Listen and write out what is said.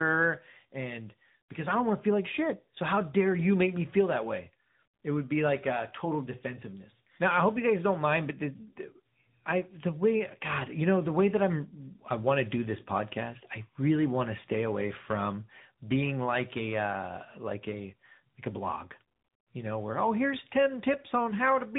and because I don't want to feel like shit. So how dare you make me feel that way? It would be like a total defensiveness. Now, I hope you guys don't mind, but the, the, I the way God, you know, the way that I'm I want to do this podcast, I really want to stay away from being like a uh, like a like a blog. You know, where oh here's ten tips on how to